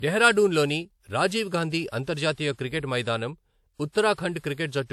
డెహ్రాడూన్లోని రాజీవ్ గాంధీ అంతర్జాతీయ క్రికెట్ మైదానం ఉత్తరాఖండ్ క్రికెట్